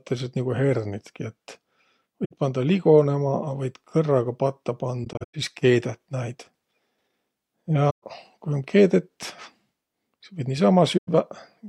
nigu hernitki. Et võit pandaq ligonõma, a võit kõrraga patta pandaq ja sis keedät näid. Ja ku um keedet, sis võit niisama süvväq,